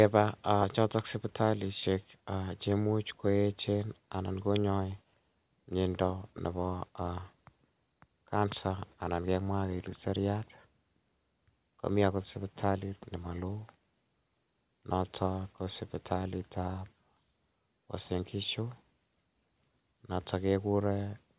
Ngeba chotok sipitalishek chemuuch koechen anan konyoei miyondo nebo cancer anan kemwa kele seriat ko mi akot sipitalit nema loo noto ko sipitalitab Usain Gishu noto kekure